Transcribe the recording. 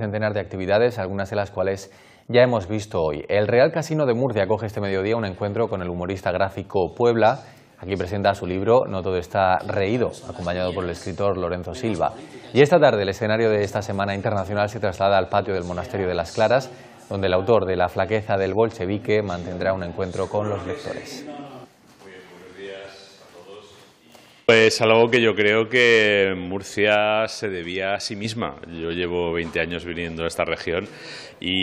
centenar de actividades, algunas de las cuales ya hemos visto hoy. El Real Casino de Murcia acoge este mediodía un encuentro con el humorista gráfico Puebla. Aquí presenta su libro No todo está reído, acompañado por el escritor Lorenzo Silva. Y esta tarde el escenario de esta Semana Internacional se traslada al patio del Monasterio de las Claras, donde el autor de La flaqueza del bolchevique mantendrá un encuentro con los lectores. Es pues algo que yo creo que Murcia se debía a sí misma. Yo llevo 20 años viniendo a esta región y